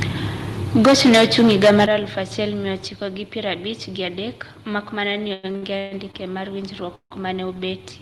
Goch ne ochung higa mar aluf achiel mia ochiko gi pier abich gi adek mak mana ni onge andike mar winjruok ma ne obetie.